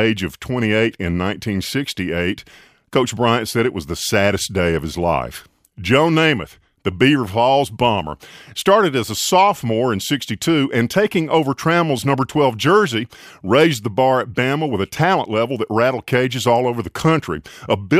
age of 28 in 1968, Coach Bryant said it was the saddest day of his life. Joe Namath the Beaver Falls Bomber. Started as a sophomore in 62 and taking over Trammell's number 12 jersey, raised the bar at Bama with a talent level that rattled cages all over the country, ability